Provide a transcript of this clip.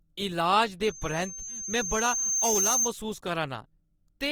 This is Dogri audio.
इलाज दे परैंत्त में बड़ा हौला मसूस करा नां ते